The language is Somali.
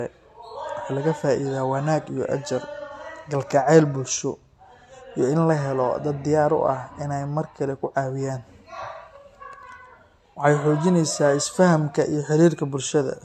waxaa laga faaida wanaag iyo ajar, galgaceel bulsho iyo in lahelo dad diyaar u ah in aay mar kale ku caawiyaan, waxeey xoojineysa is fahanka bulshada,